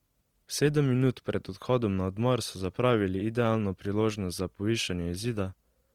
Sedem minut pred odhodom na odmor so zapravili idealno priložnost za povišanje izida,